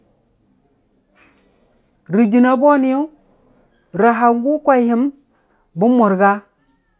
rə jɨna boniyʊ, rə hangʊ kwai həm, bən mʊrga,